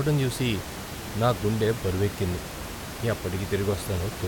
చూసి, నా గుండె బరువెక్కింది.ఎప్పటికి తిరిగొస్తానో